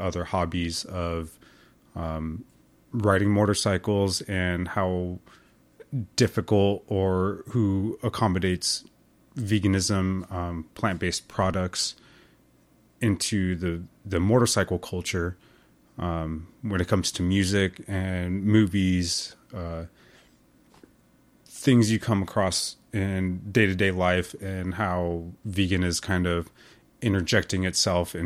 other hobbies of um, riding motorcycles and how difficult or who accommodates veganism, um, plant based products into the the motorcycle culture um, when it comes to music and movies, uh, things you come across in day to day life, and how vegan is kind of interjecting itself